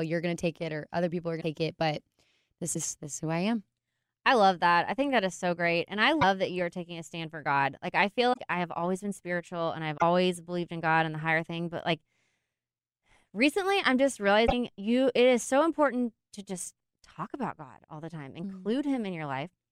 you're gonna take it or other people are take it, but this is this is who I am. I love that. I think that is so great. And I love that you're taking a stand for God. Like, I feel I have always been spiritual and I've always believed in God and the higher thing. But like, recently, I'm just realizing you, it is so important to just talk about God all the time, mm-hmm. include mm-hmm. Him in your life,